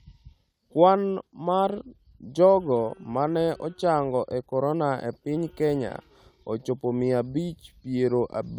Kwan mar jogo mane ochango e korona e piny Kenya ochopo mia abich piero